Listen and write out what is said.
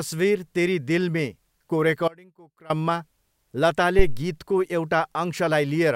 तसवीर तेरी दिल मे' को रेकर्डिङको क्रममा लताले गीतको एउटा अंशलाई लिएर